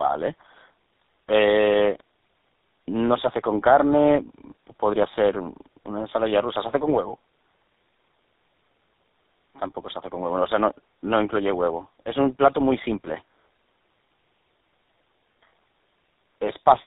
Vale. Eh, no se hace con carne, podría ser una ensalada rusa. Se hace con huevo. Tampoco se hace con huevo, o sea, no, no incluye huevo. Es un plato muy simple. Es pasta,